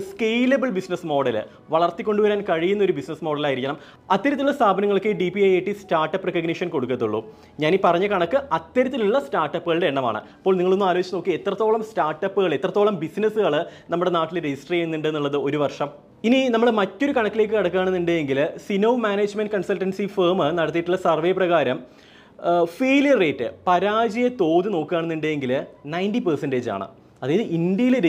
scalable business model വളർത്തിക്കൊണ്ടുവരാൻ കഴിയുന്ന ഒരു business മോഡലായിരിക്കണം അത്തരത്തിലുള്ള സ്ഥാപനങ്ങൾക്ക് D P I T startup recognition കൊടുക്കത്തുള്ളൂ ഞാൻ ഈ പറഞ്ഞ കണക്ക് അത്തരത്തിലുള്ള സ്റ്റാർട്ടപ്പുകളുടെ എണ്ണമാണ് അപ്പോൾ നിങ്ങളൊന്ന് ആലോചിച്ച് നോക്കി എത്രത്തോളം സ്റ്റാർട്ടപ്പുകൾ എത്രത്തോളം ബിസിനസ്സുകൾ നമ്മുടെ നാട്ടിൽ രജിസ്റ്റർ ചെയ്യുന്നുണ്ട് എന്നുള്ളത് ഒരു വർഷം ഇനി നമ്മൾ മറ്റൊരു കണക്കിലേക്ക് കിടക്കുകയാണെന്നുണ്ടെങ്കിൽ സിനോ മാനേജ്മെൻറ്റ് കൺസൾട്ടൻസി ഫേം നടത്തിയിട്ടുള്ള സർവേ പ്രകാരം ഫെയിലിയർ റേറ്റ് പരാജയ തോത് നോക്കുകയാണെന്നുണ്ടെങ്കിൽ നയൻറ്റി പെർസെൻറ്റേജ് ആണ് അതായത് ഇന്ത്യയിൽ